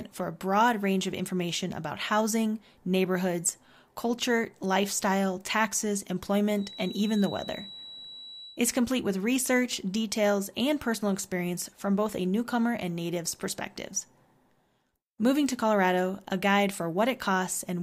for a broad range of information about housing, neighborhoods, culture, lifestyle, taxes, employment, and even the weather. It's complete with research, details, and personal experience from both a newcomer and native's perspectives. Moving to Colorado, a guide for what it costs and